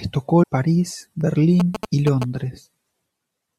Estocolmo, París, Berlín y Londres.